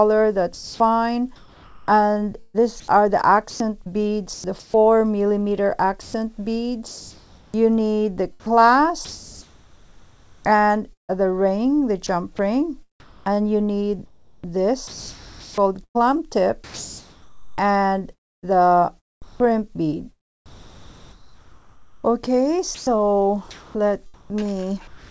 color, that's fine. And these are the accent beads, the 4 millimeter accent beads. You need the clasp and the ring, the jump ring, and you need this it's called clam tips and the crimp bead. Okay, so let me